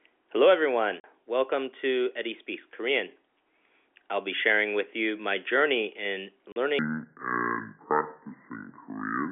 Hello, everyone. Welcome to Eddie Speaks Korean. I'll be sharing with you my journey in learning and practicing Korean,